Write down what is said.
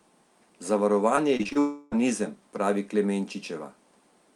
Zavarovanje je živ mehanizem, pravi Klemenčičeva.